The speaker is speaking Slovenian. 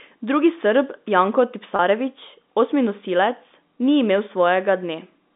Drugi Srb Janko Tipsarević, osmi nosilec, ni imel svojega dne.